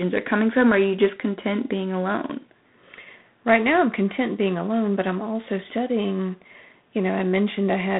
are coming from? Or are you just content being alone? Right now, I'm content being alone, but I'm also studying you know, I mentioned I had